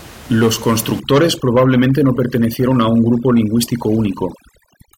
Los constructores probablemente no pertenecieron a un grupo lingüístico único.